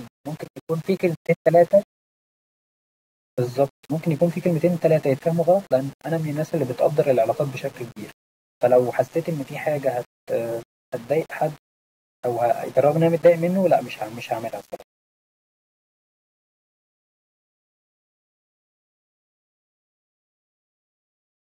ممكن يكون في كلمتين ثلاثه بالظبط ممكن يكون في كلمتين تلاتة يتفهموا غلط لأن أنا من الناس اللي بتقدر العلاقات بشكل كبير فلو حسيت إن في حاجة هت هتضايق حد أو ه... بالرغم إن أنا متضايق منه لا مش ه... مش هعملها الصراحة